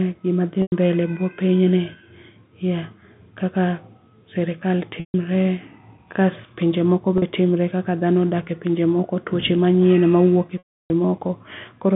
gima dhi mbele e buo piny ni yeah, kaka serikal timre kas pinje moko be timre kaka dhno odak e pinje moko, tuoche manyien mawuok e moko. Koro